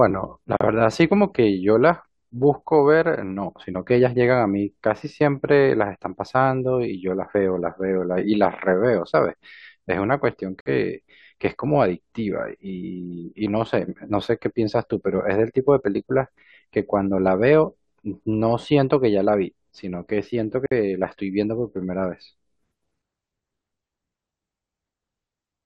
Bueno, la verdad, así como que yo las busco ver, no, sino que ellas llegan a mí, casi siempre las están pasando y yo las veo, las veo la- y las reveo, ¿sabes? Es una cuestión que, que es como adictiva y, y no sé, no sé qué piensas tú, pero es del tipo de películas que cuando la veo no siento que ya la vi, sino que siento que la estoy viendo por primera vez.